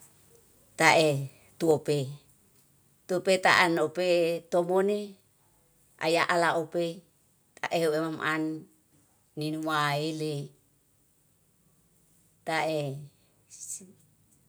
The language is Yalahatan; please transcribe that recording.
tae tuope tupe ta anupe tomone aya ala ope taehu ema man minuaile tae